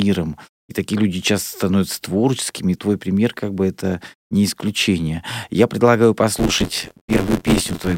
миром. И такие люди часто становятся творческими, и твой пример как бы это не исключение. Я предлагаю послушать первую песню в твоем